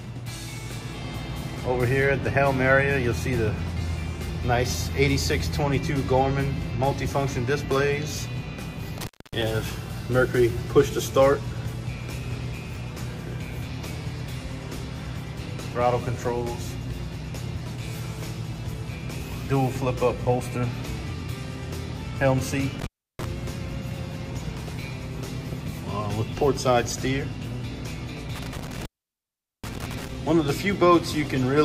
Over here at the helm area, you'll see the nice 8622 Garmin multifunction displays. And Mercury push to start. Throttle controls. Dual flip up holster helm seat uh, with port side steer. One of the few boats you can